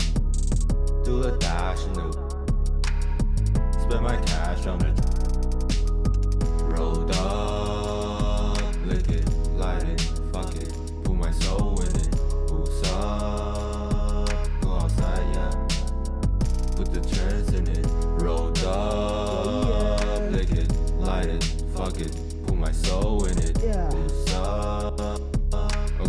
Spend my cash on the road up.